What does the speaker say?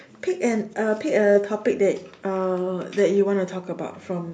pick an uh pick a topic that uh that you wanna talk about from